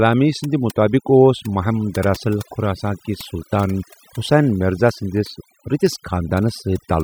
علامی سندِ مطٲبِق اوس محم دراصل خراساں کِس سلطان حسین مرزا سٕندِس رٕتِس خاندانس سۭتۍ